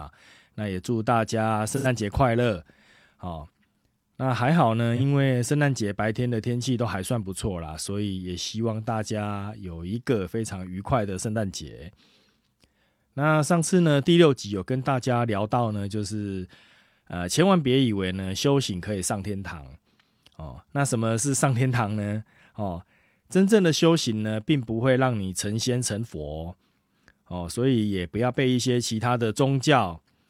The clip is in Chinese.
嘛。那也祝大家诞节快乐。哦，那还好呢，因为圣诞节白天的天气都还算不错啦，所以也希望大家有一个非常愉快的圣诞节。那上次呢，第六集有跟大家聊到呢，就是。呃，千万别以为呢，修行可以上天堂，哦，那什么是上天堂呢？哦，真正的修行呢，并不会让你成仙成佛，哦，所以也不要被一些其他的宗教